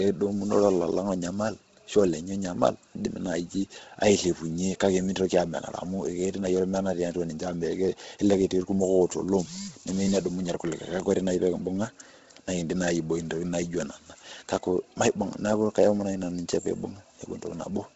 kidumu ilo lang onyamal kake ekidim ailepunyie nikindoki amenaa amu kelelek etii ilkulie loota olom neeku kajoki naaji naanu pee kibunga